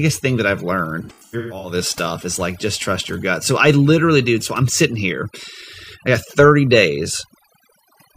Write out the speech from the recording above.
thing that i've learned through all this stuff is like just trust your gut so i literally dude so i'm sitting here i got 30 days